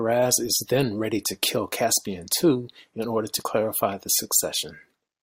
Miraz is then ready to kill Caspian too, in order to clarify the succession.